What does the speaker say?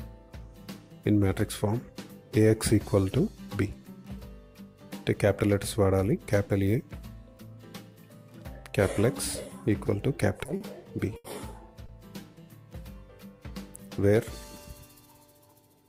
in matrix form A X equal to B అంటే capital letters వాడాలి capital A capital X equal to capital B wear